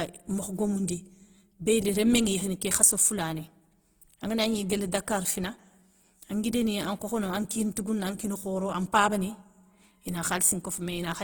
mokhgmoundi béyli rémnŋa yékhini ké khasso foulané anganagni guél dakar fina anguida niya an khokhono an kina tougoune an kina khoro an mpabani, ina khalissi nkofoumé ina khay